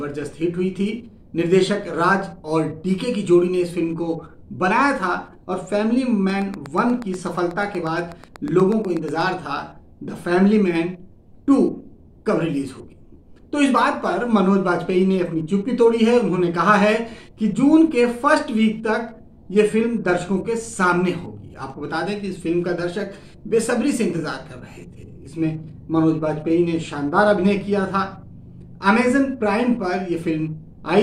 जबरदस्त हिट हुई थी निर्देशक राज और डीके की जोड़ी ने इस फिल्म को बनाया था और फैमिली मैन वन की सफलता के बाद लोगों को इंतजार था द फैमिली मैन टू कब रिलीज हो तो इस बात पर मनोज वाजपेयी ने अपनी चुप्पी तोड़ी है उन्होंने कहा है कि जून के फर्स्ट वीक तक ये फिल्म दर्शकों के सामने होगी आपको बता दें कि इस फिल्म का दर्शक बेसब्री से इंतजार कर रहे थे इसमें मनोज वाजपेयी ने शानदार अभिनय किया था अमेजन प्राइम पर यह फिल्म आई